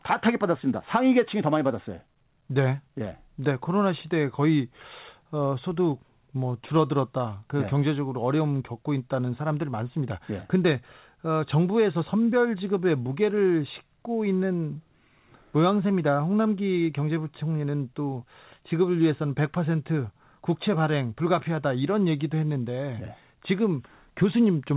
다 타격 받았습니다. 상위 계층이 더 많이 받았어요. 네. 예. 네, 코로나 시대에 거의 어, 소득 뭐 줄어들었다. 그 네. 경제적으로 어려움 겪고 있다는 사람들이 많습니다. 네. 근데 어, 정부에서 선별 지급의 무게를 싣고 있는 모양새입니다. 홍남기 경제부총리는 또 지급을 위해서는 100% 국채 발행 불가피하다 이런 얘기도 했는데 네. 지금 교수님 좀